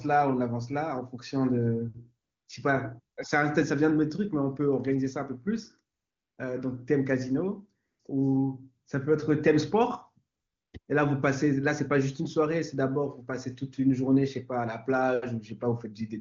là, on avance là, en fonction de, je sais pas. Ça, ça vient de mes trucs, mais on peut organiser ça un peu plus euh, donc thème casino, ou ça peut être thème sport. Et là, vous passez, là, c'est pas juste une soirée, c'est d'abord, vous passez toute une journée, je sais pas, à la plage, ou je sais pas, vous faites du- des,